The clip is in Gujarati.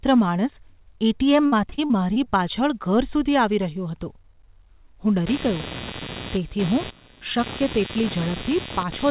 માણસ એટીએમમાંથી મારી પાછળ ઘર સુધી આવી રહ્યો હતો. હું ડરી ગયો તેથી હું શક્ય તેટલી ઝડપથી પાછો દોડી